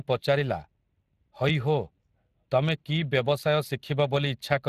ପଚାରିଲା, ହଇ ହୋ, ତମେ କି ବ୍ୟବସାୟ ଶିଖିବ ବୋଲି ଇଚ୍ଛା